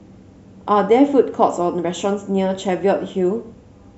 are there food courts or restaurants near Cheviot Hill